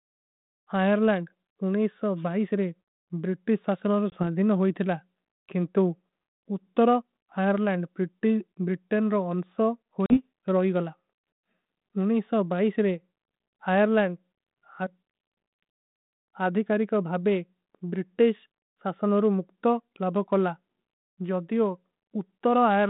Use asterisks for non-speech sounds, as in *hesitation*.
ଆଯରଲଂଡ ରେ ବ୍ରିତିଶ ସାସନୋର ସ୍ଵାଧିନ ହୋଈ ଥିଲା କିନ୍ତୁ ଉତ୍ତର। ଆଯରଲଂଡ ବ୍ରିଟେଶ *hesitation* ବ୍ରିଟେନ ରୋ ଅନ୍ସଵ ହୋଈ ରୋଈ। ଗଳା ରେ ଆଯରଲଂଡ *hesitation* ଅଧିକାରୀ କା ଭାବେ। ବ୍ରିଟେଶ ସାସନୋରୁ ମୁକ୍ତୋ ଲବକୋଲା ଜଦିଯୋ ଉତ୍ତର